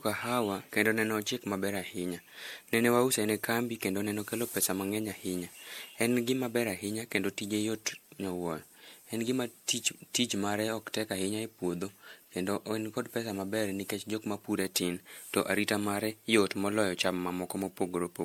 kahawa, kendo nene ochiek maber ahinya, nene wause ne kambi kendo nene okelo pesa mang'eny ahinya, en gima ber ahinya kendo tije yot nyowuoyo, en gima tich tich mare ok tek ahinya e puodho kendo en kod pesa maber nikech jokmapure tin, to arita mare yot moloyo cham mamoko mopogore